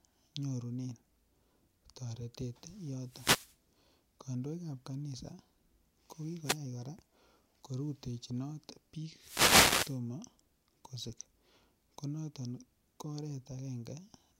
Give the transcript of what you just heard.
nyorunen toretet yoton kandoikab kanisa kokikyai kora korutechinot biik chetomo kosik konoto ko oret akenge